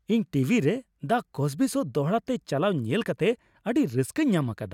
ᱤᱧ ᱴᱤᱵᱷᱤ ᱨᱮ "the Cosby show" ᱫᱚᱲᱦᱟᱛᱮ ᱪᱟᱞᱟᱣ ᱧᱮᱞ ᱠᱟᱛᱮ ᱟᱹᱰᱤ ᱨᱟᱹᱥᱠᱟᱹᱧ ᱧᱟᱢ ᱟᱠᱟᱫᱟ